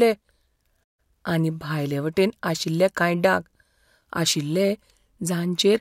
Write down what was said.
आनी भायलेयवटेन आशिल्ले कांय डाग आशिल्ले जांचेर